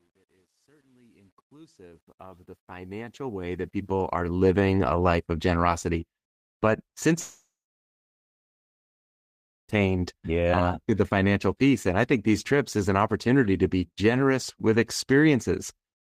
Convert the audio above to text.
that is certainly inclusive of the financial way that people are living a life of generosity. But since contained uh, yeah. uh, to the financial piece? And I think these trips is an opportunity to be generous with experiences